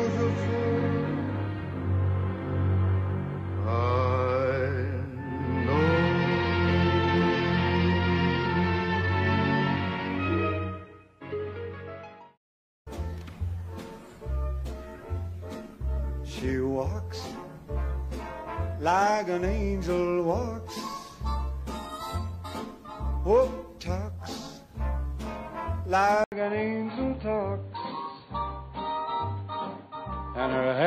She walks like an angel walks. Whoop talks like an angel talks. And her